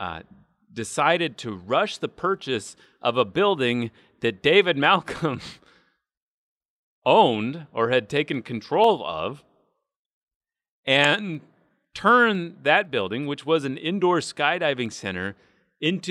Uh, decided to rush the purchase of a building that David Malcolm owned or had taken control of and turn that building, which was an indoor skydiving center, into